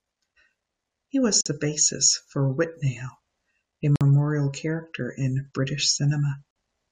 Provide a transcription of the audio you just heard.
He was the basis for Withnail, a memorable character in British cinema.